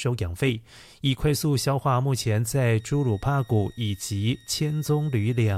收养费，以快速消化目前在朱鲁帕谷以及千棕榈两